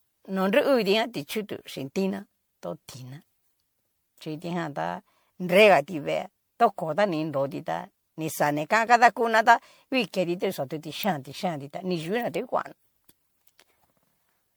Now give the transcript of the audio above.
no nru uu ti jan ti'chutu xin tina, o tina chí kitijan ta nregati vee toko ta ni ngiroti tá ni xa ni kan kadakuna tá u ni keti ni xa otuti xhianti xhianti, ta ni yuna ta ngu kuan ná.